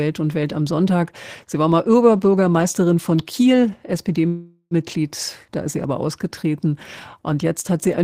Welt und Welt am Sonntag. Sie war mal Oberbürgermeisterin von Kiel, SPD-Mitglied, da ist sie aber ausgegangen zurückgetreten. Und jetzt hat sie ein